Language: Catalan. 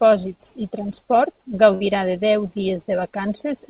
Dipòsits i Transport gaudirà de deu dies de vacances